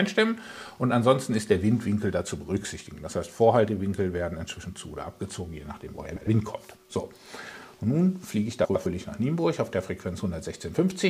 übereinstimmen. Und ansonsten ist der Windwinkel dazu berücksichtigen. Das heißt, Vorhaltewinkel werden inzwischen zu oder abgezogen, je nachdem, woher der Wind kommt. So. Und nun fliege ich da fröhlich nach Nienburg auf der Frequenz 116,50.